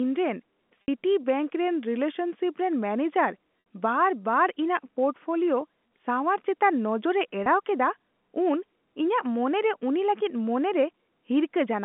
ᱤᱧᱨᱮᱱ ᱥᱤᱴᱤᱵᱮᱝᱠ ᱨᱮᱱ ᱨᱤᱞᱮᱥᱚᱱᱥᱤᱯ ᱨᱮᱱ ᱢᱮᱱᱮᱡᱟᱨ ᱵᱟᱨᱵᱟᱨ ᱤᱧᱟᱹᱜ ᱯᱳᱨᱴᱯᱷᱳᱞᱤᱳ ᱥᱟᱶᱟᱨ ᱪᱮᱛᱟᱱ ᱱᱚᱡᱚᱨᱮ ᱮᱲᱟᱣ ᱠᱮᱫᱟ, ᱩᱱ ᱤᱧᱟᱹᱜ ᱢᱚᱱᱮᱨᱮ ᱩᱱᱤ ᱞᱟᱹᱜᱤᱫ ᱢᱚᱱᱮᱨᱮ ᱦᱤᱨᱠᱷᱟᱹ